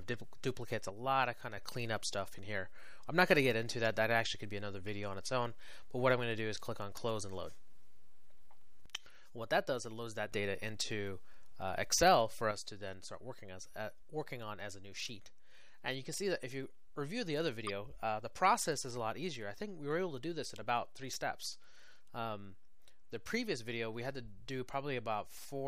duplicates, a lot of kind of cleanup stuff in here. I'm not going to get into that. That actually could be another video on its own. But what I'm going to do is click on close and load. What that does, it loads that data into uh, Excel for us to then start working as uh, working on as a new sheet. And you can see that if you review the other video, uh, the process is a lot easier. I think we were able to do this in about three steps. Um, the previous video, we had to do probably about four